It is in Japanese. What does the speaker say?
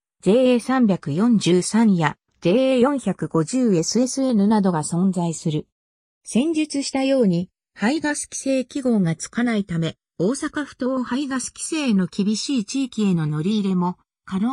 JA343 や JA450SSN などが存在する。先述したように、排ガス規制記号がつかないため、大阪府等排ガス規制の厳しい地域への乗り入れも可能